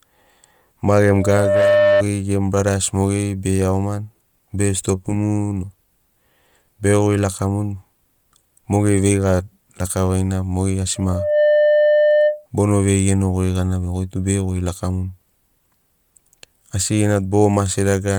ma gemu garagara mogeri gemu bradas mogeri bege iagomani bege stopumuni bege gori lakamuni mogeri veiga lakavari na mogeri asi ma bono vei genogoi gana bena goitu bege gori lakamuni asigina boro mase dagarana